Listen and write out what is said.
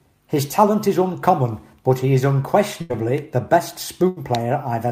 His talent is uncommon, but he is unquestionably the best spoon player I've